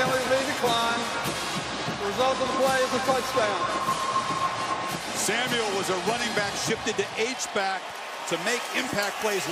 penalty will be declined. The result of the play is a touchdown. Samuel was a running back shifted to H-back to make impact plays